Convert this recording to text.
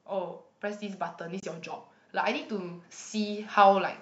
oh press this button it's your job like I need to see how like